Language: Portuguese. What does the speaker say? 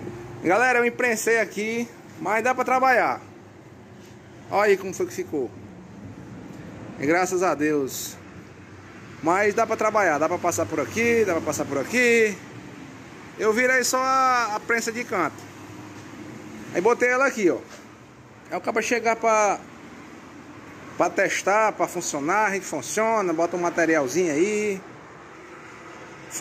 Galera, eu imprensei aqui, mas dá pra trabalhar. Olha aí como foi que ficou. E graças a Deus. Mas dá pra trabalhar, dá pra passar por aqui, dá pra passar por aqui. Eu virei só a, a prensa de canto. Aí botei ela aqui, ó. é o cara chegar pra, pra testar, pra funcionar, a gente funciona, bota um materialzinho aí